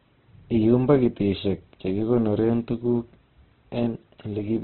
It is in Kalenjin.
Iyum pakitisiek che kikonooren tuguk en ele